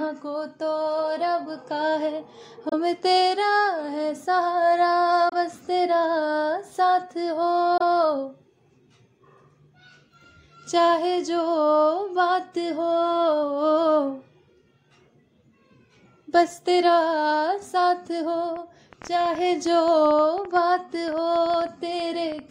को तो रब का है हमें तेरा है सहारा बस तेरा साथ हो चाहे जो बात हो बस तेरा साथ हो चाहे जो बात हो तेरे